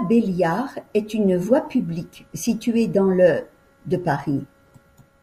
Belliard est une voie publique située dans le de Paris.